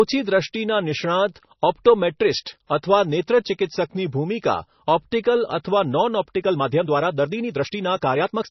ઓછી દ્રષ્ટિના નિષ્ણાત, ઓપ્ટોમેટ્રિસ્ટ અથવા નેત્ર ચિકિત્સકની ભૂમિકા ઓપ્ટિકલ અથવા નોન ઓપ્ટિકલ માધ્યમ દ્વારા દર્દીની દ્રષ્ટિના કાર્યાત્મક